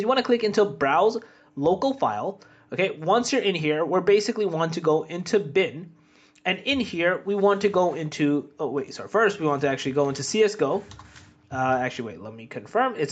you want to click into Browse Local File. Okay, once you're in here, we're basically want to go into Bin, and in here we want to go into. Oh wait, sorry. First we want to actually go into CS:GO. Uh, actually, wait. Let me confirm. It's